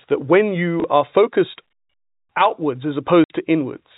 that when you are focused outwards as opposed to inwards,